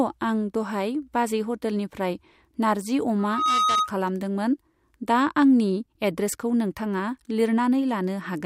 आं दहाय बाजै हटेलनिफ्राय नार्जि अमा अर्डार खालामदोंमोन, दा आंनि एडरेसखौ नोंथाङा लिरनानै लानो हागोन।